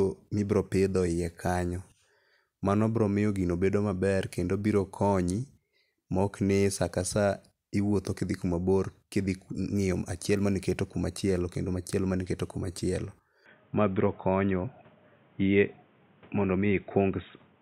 ma ibiro pidho eiye kanyo. Mano biro miyo gino bedo maber kendo biro konyi maok ni saka saa iwuotho kidhi kumabor kidhi ng'iyo achiel mane iketo kumachielo kendo machielo mane iketo kuma chielo. Ma biro konyo iye mondo mi ikung s